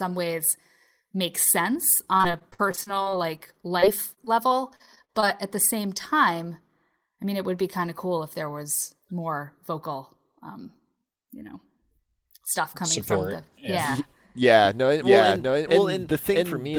some ways makes sense on a personal like life level, but at the same time, I mean it would be kind of cool if there was more vocal um you know stuff coming Support. from the yeah. yeah. Yeah, no, well and and the thing for me is that